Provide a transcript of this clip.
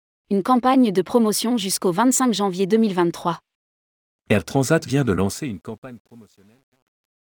Une campagne de promotion jusqu'au 25 janvier 2023. Air Transat vient de lancer une campagne promotionnelle vers le Canada